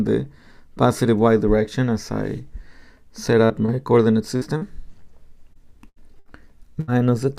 the positive y direction as I set up my coordinate system, minus the